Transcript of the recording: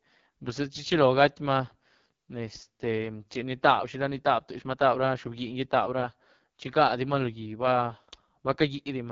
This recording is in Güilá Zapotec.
bzë chi chilo gatymaa áh este chini taby zhirani taby tyexmaa, taby ra xiobgyín gi tabyra, chi gadimaa lo gí, ba cagídimaa.